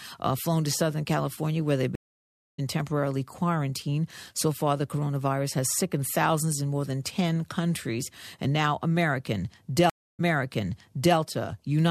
uh, flown to Southern California, where they're being and temporarily quarantined. So far, the coronavirus has sickened thousands in more than 10 countries. And now, American, Delta,